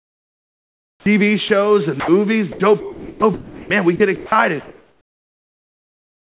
TV shows and movies, dopamine, dopamine. Man, we get excited.